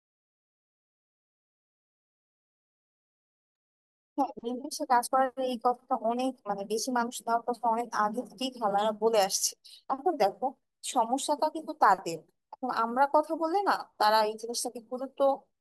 হ্যাঁ নির্দিষ্ট কাজ করার এই কথাটা অনেক মানে বেশি মানুষ দেওয়ার কথা অনেক আগে থেকেই খেলারা বলে আসছে এখন দেখো সমস্যাটা কিন্তু তাদের এখন আমরা কথা বলে না তারা এই জিনিসটাকে গুরুত্ব